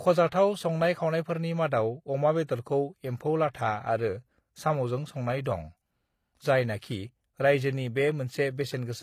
"मख'जाथाव संनाय-खावनायफोरनि मादाव अमा बेदरखौ एम्फौ लाथा आरो साम'जों संनाय दं, जायनाखि रायजोनि बे मोनसे बेसेनगोसा